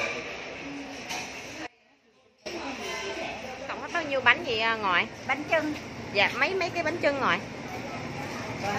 tổng có bao nhiêu bánh gì à, ngoại bánh chân dạ mấy mấy cái bánh chân ngoại hai